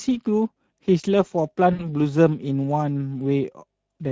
he grew his love for plant blossomed in one way than